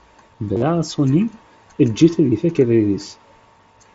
bla aṣuni, eǧǧ-it ad ifak abrid-is.